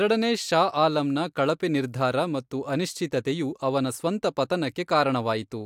ಎರಡನೇ ಷಾ ಆಲಂನ ಕಳಪೆ ನಿರ್ಧಾರ ಮತ್ತು ಅನಿಶ್ಚಿತತೆಯು ಅವನ ಸ್ವಂತ ಪತನಕ್ಕೆ ಕಾರಣವಾಯಿತು.